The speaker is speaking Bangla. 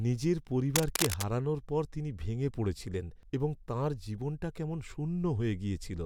নিজের পরিবারকে হারানোর পর তিনি ভেঙে পড়েছিলেন এবং তাঁর জীবনটা কেমন শূন্য হয়ে গেছিল।